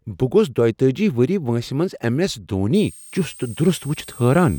بہٕ گوٚوس دۄتأجی وریہہ وٲنٛسہ منٛز ایم ایس دھونی چٗست دٗرٗست وٗچھتھ حٲران